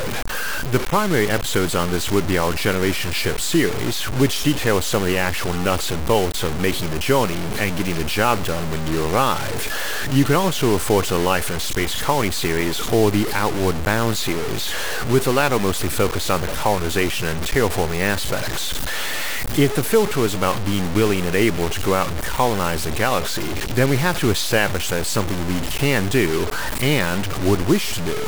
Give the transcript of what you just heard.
The primary episodes on this would be our Generation Ship series, which details some of the actual nuts and bolts of making the journey and getting the job done when you arrive. You can also refer to the Life in a Space Colony series or the Outward Bound series, with the latter mostly focused on the colonization and terraforming aspects. If the filter is about being willing and able to go out and colonize the galaxy, then we have to establish that it's something we can do and would wish to do,